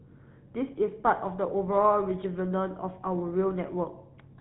this is part of the overall rejuvenate of our rail network